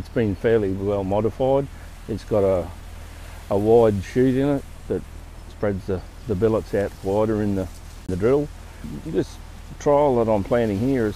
been fairly well modified, it's got a, a wide shoot in it that spreads the the billets out wider in the the drill. This trial that I'm planning here is